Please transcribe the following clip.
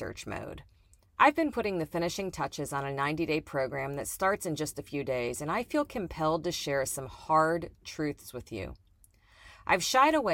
mode. I've been putting the finishing touches on a 90 day program that starts in just a few days, and I feel compelled to share some hard truths with you. I've shied away